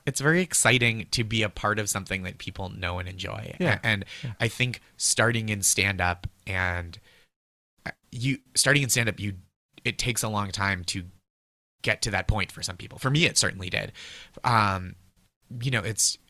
it's very exciting to be a part of something that people know and enjoy. Yeah. And yeah. I think starting in stand up and uh, you starting in stand up you it takes a long time to get to that point for some people. For me it certainly did. Um you know, it's